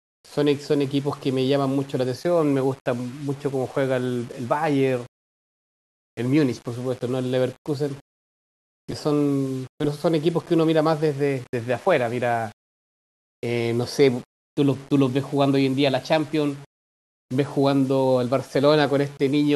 son, e- son equipos que me llaman mucho la atención, me gusta mucho cómo juega el, el Bayern, el Múnich, por supuesto, no el Leverkusen, que son, pero son equipos que uno mira más desde, desde afuera, mira, eh, no sé, tú, lo tú los ves jugando hoy en día la Champions, ves jugando el Barcelona con este niño